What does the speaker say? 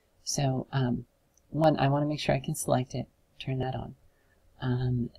So, um, one, I want to make sure I can select it, turn that on. Um,